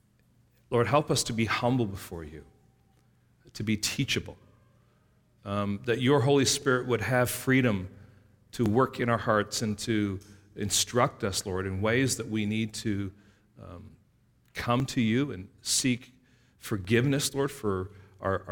Lord, help us to be humble before you, to be teachable, um, that your Holy Spirit would have freedom to work in our hearts and to instruct us, Lord, in ways that we need to um, come to you and seek forgiveness, Lord, for our,